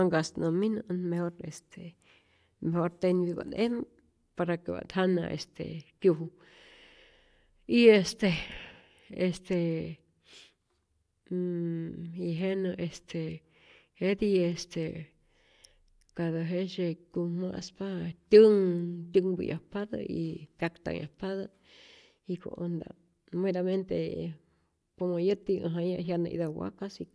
wankas nä minu, ät mejor este mejor tenpyä'pa't emä, para que wa't jana este kyuju y este este nnn- y jenä este jetij este katä jejtzye kyujma'spa tyun tyänhpäyajpatä y pyak tanhyajpatä, jiko äj nta't meramente, como yäti äj jaya' jyanä'itap wakas jiko'